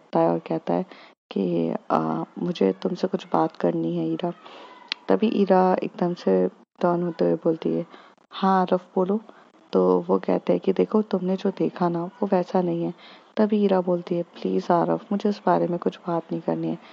बैठता है और कहता है कि आ, मुझे तुमसे कुछ बात करनी है ईरा तभी ईरा एकदम से टर्न होते हुए बोलती है हाँ आरफ बोलो तो वो कहते हैं कि देखो तुमने जो देखा ना वो वैसा नहीं है तभी हीरा बोलती है प्लीज़ आरफ मुझे उस बारे में कुछ बात नहीं करनी है